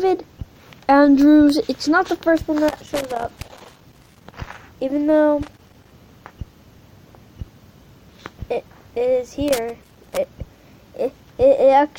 Andrews, it's not the first one that shows up, even though it, it is here. It, it, it